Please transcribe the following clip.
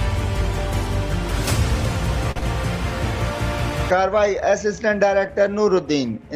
कार्रवाई assistant director Nooruddin